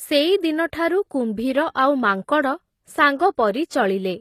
ସେଇଦିନଠାରୁ କୁମ୍ଭୀର ଆଉ ମାଙ୍କଡ଼ ସାଙ୍ଗପରି ଚଳିଲେ ।